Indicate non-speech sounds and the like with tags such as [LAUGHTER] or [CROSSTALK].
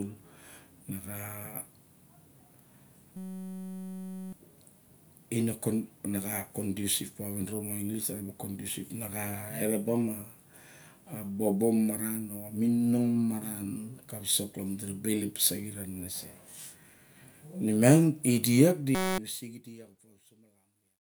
na xa, ino [UNINTELLIGIBLE] na xa eraba ma, bobo maran o mininox maran ka wisok lamun dira ba ilop pasaxit a nenese. Ine miang i di iat di ibulus idi uso malamu iak.